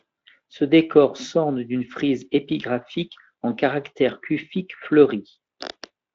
Ce décor s'orne d'une frise épigraphique en caractère kufique fleuri.